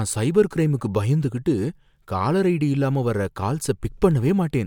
சைபர் கிரைமுக்கு பயந்துகிட்டு, caller ID இல்லாம வர்ற கால்ஸ பிக் பண்ணவே மாட்டேன்.